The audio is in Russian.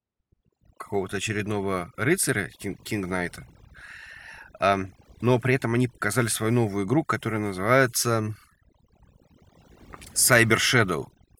какого-то очередного рыцаря Кинг Найта. Э, но при этом они показали свою новую игру, которая называется Cyber Shadow,